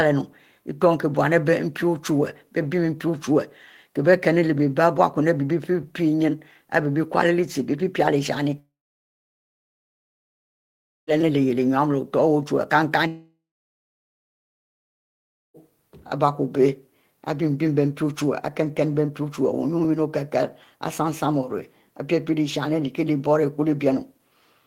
|lulelnu itunkie boun ari bie mpi ochuwue |binn mpi ochuwue kie-bie kinnu- leh bieh bualuom ari bie fie pie byin ari bie bequle cheh bie fie pie leh ishien lenu lyieh innu itukie boun ari bie mpi ochuwue leh binn mpi ochuwue leh otor iwu ochuwue kinn-kinn ari bie ku bie ari binn-binn mpi ochuwue ari kinn-kinn leh bie mpi ochuwue wu, ninne okele osan-san orue ari pie-pie ishinn ari kie burro iku-leh binnu